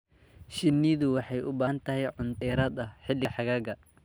Shinnidu waxay u baahan tahay cunto dheeraad ah xilliga xagaaga.